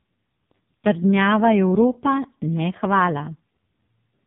Trdnjava Evropa, ne hvala.